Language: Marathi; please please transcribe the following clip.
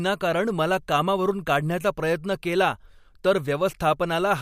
विनाकारण मला कामावरून काढण्याचा प्रयत्न केला तर व्यवस्थापनाला